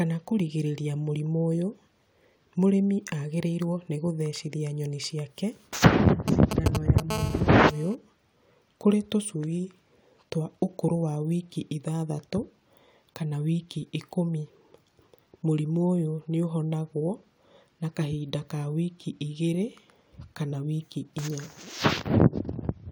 kana kũrigĩrĩria mũrimũ ũyũ, mũrĩmi agĩrĩirwo nĩ gũthecithia nyoni ciake cindano ya mũrimũ ũyũ, kũrĩ tũcui twa ũkũrũ wa wiki ithathatũ kana wiki ikũmi. Mũrimũ ũyũ nĩũhonagwo, na kahinda ka wiki igĩrĩ kana wiki inya.